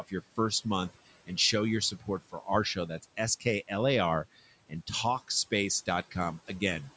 off your first month and show your support for our show. That's S K L A R and Talkspace.com. Again,